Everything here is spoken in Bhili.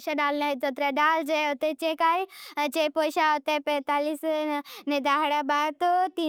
पशा डाल ने दत्रे डाल जे अते चे काई चे पशा। अते पे तालिस ने दाहड़ा बात